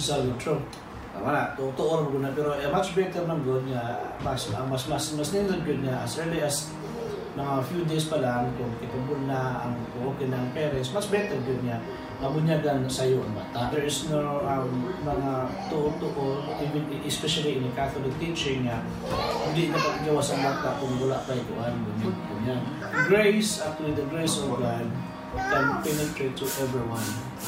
necessarily true. Tama na, totoo rin na, pero eh, much better ng good niya, mas, mas, mas, mas nindog good niya as early as na few days pa lang kung kitubol na ang okay ng parents, mas better yun niya nabunyagan sa iyo ang bata. There is no um, mga tuo-tuo, even, especially in the Catholic teaching, uh, hindi napaggawa sa bata kung wala tayo kuhan, gumit po niya. Grace, actually the grace of God, can penetrate to everyone